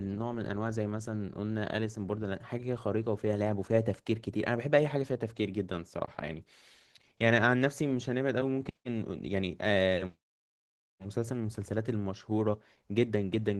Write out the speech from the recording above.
النوع من انواع زي مثلا قلنا اليس ان بوردرلاند حاجه كده خريطه وفيها لعب وفيها تفكير كتير انا بحب اي حاجه فيها تفكير جدا الصراحه يعني يعني عن نفسي مش هنبعد قوي ممكن يعني آه، مسلسل من المسلسلات المشهورة جدا جدا